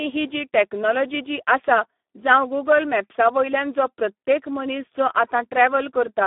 ही जी टॅक्नॉलॉजी जी आसा, जावं गुगल मॅप्सा वयल्यान जो प्रत्येक मनीस जो आतां ट्रॅवल करता.